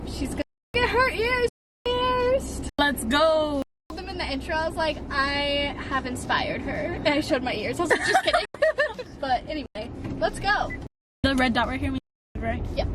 she's gonna get her ears pierced. Let's go. told them in the intro, I was like, I have inspired her. And I showed my ears. I was like, just kidding. but anyway, let's go. The red dot right here means right? Yeah.